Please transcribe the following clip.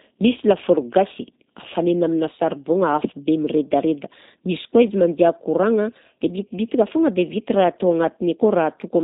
misy lafaoro gasy, hafanaina aminà saribaogna afobe miredareda, misy koa izy mandeha koragna, dia bitibitika foagna dia vita raha atao agnatiny akao, raha atoko